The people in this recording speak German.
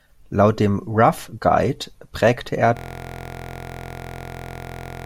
Laut dem "Rough Guide" prägte er